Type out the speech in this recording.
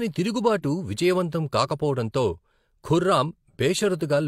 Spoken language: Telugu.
తిరుగుబాటు విజయవంతం కాకపోవడంతో ఖుర్రామ్ బేషరతుగా